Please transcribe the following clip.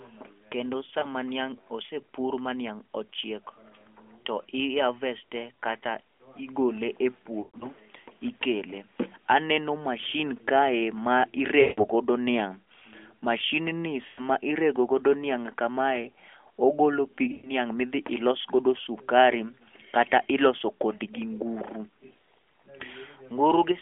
kendo sama niang' osepur ma niang' ochiek, to i harvest e kata igole e puodho, ikele. Aneno mashin kae ma irego godo niang',mashinni sama irego godo niang' kamae, ogolo pige niang' midhi iloso godo sukari kata iloso kodgi nguru. Ngurugi